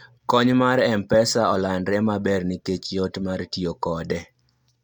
kony mar mpesa olandre maber nikech yot mar tiyo kode